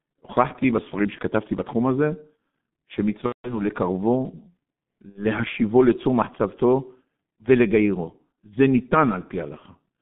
הוכחתי בספרים שכתבתי בתחום הזה, שמצווה לקרבו, להשיבו לצום מחצבתו ולגיירו. זה ניתן על פי ההלכה.